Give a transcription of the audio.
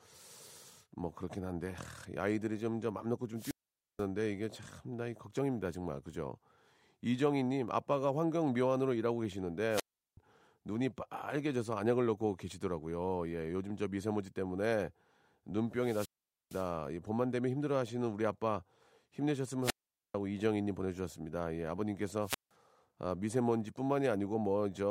뭐 그렇긴 한데 아이들이 좀저맘 놓고 좀 되는데 이게 참 나이 걱정입니다 정말 그죠 이정희님 아빠가 환경 묘안으로 일하고 계시는데 눈이 빨개져서 안약을 넣고 계시더라고요 예 요즘 저 미세먼지 때문에 눈병이 예, 봄만 되면 힘들어하시는 우리 아빠 힘내셨으면 이정희님 보내주셨습니다. 예, 아버님께서 아, 미세먼지뿐만이 아니고 뭐